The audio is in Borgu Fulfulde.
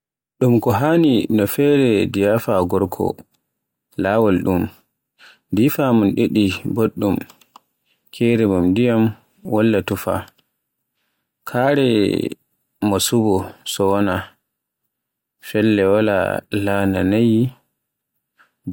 Ɗum ko honno no feere ɗiaper gorko: Laawol ɗum, ɗiaper mum ɗiɗi boɗɗum, kaare mum ndiyam walla tufa, kaare mum saabu so wonaa, pellel walla laana nayi,